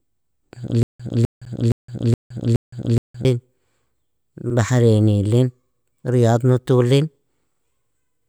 baharanilin, riadhn utulin,